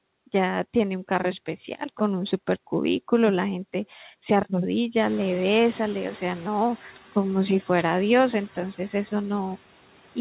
ya tiene un carro especial con un supercubículo, la gente se arrodilla, le besa, le, o sea, no, como si fuera Dios, entonces eso no.